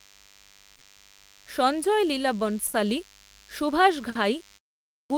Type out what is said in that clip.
Sanjay Leela Bhansali, Subhash Ghai,